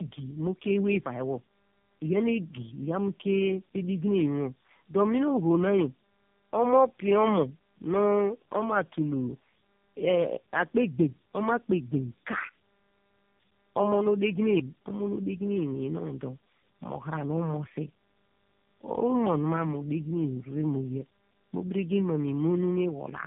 egi mu kie ewey uvai wor, uyaw nu egi uyaw mu kie edegne lnwinwo dor mina oho na yor omo piyi omo nu oma tul akpe igbeny ka omon odegne omon odegne lnwin nonw ka, omon odegne lnwin nonw dor mor hira nu omosi, omon mam mu odegne orere mo yia, mo beregen mem mu imo mi wol ka